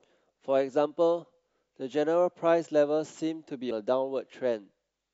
for example the general price level seem to be a downward trend